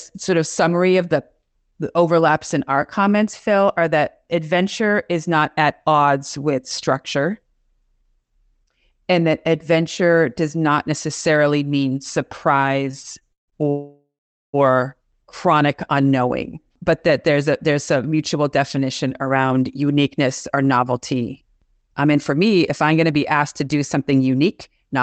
sort of summary of the the overlaps in our comments, Phil, are that adventure is not at odds with structure. And that adventure does not necessarily mean surprise or chronic unknowing, but that there's a there's a mutual definition around uniqueness or novelty. I mean, for me, if I'm going to be asked to do something unique,